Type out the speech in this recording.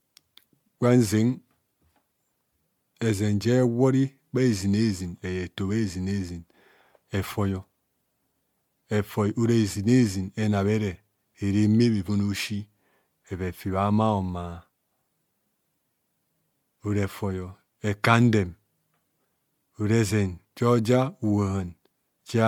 Gwanzeng ezen je worri bhaz azin eyeng eto bhazina hezi efoi efoi ora hesinaezin enahibenee era eme bheven a osi efi bha ame oma ora efoi o ekandem ora eze ja oja ohanan je